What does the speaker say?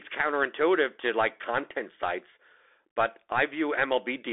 it's counterintuitive to like content sites, but I view MLB